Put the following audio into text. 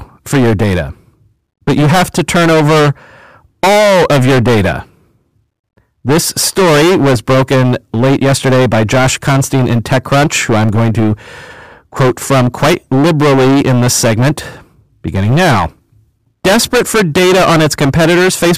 for your data, but you have to turn over all of your data. This story was broken late yesterday by Josh Constine in TechCrunch, who I'm going to quote from quite liberally in this segment, beginning now. Desperate for data on its competitors, Facebook